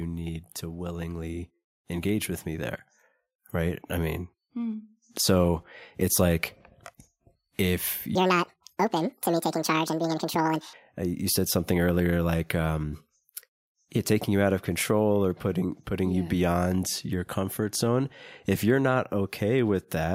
need to willingly engage with me there, right? I mean, mm. so it's like if you're not open to me taking charge and being in control. And uh, you said something earlier, like, um, taking you out of control or putting, putting yeah. you beyond your comfort zone. If you're not okay with that,